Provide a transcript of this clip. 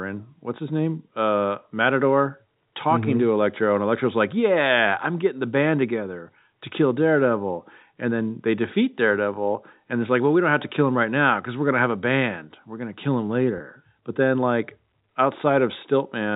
what's his name? Uh, Matador talking mm-hmm. to Electro, and Electro's like, "Yeah, I'm getting the band together to kill Daredevil." And then they defeat Daredevil, and it's like, "Well, we don't have to kill him right now because we're gonna have a band. We're gonna kill him later." But then, like outside of Stiltman,